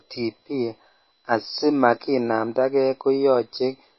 tuberculosis asimaginamdagee koyoche